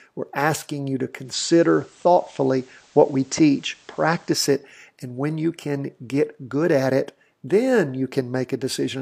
We're asking you to consider thoughtfully what we teach, practice it, and when you can get good at it, then you can make a decision,